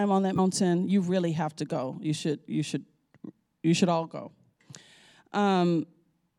on that mountain. You really have to go. You should, you should, you should all go. Um,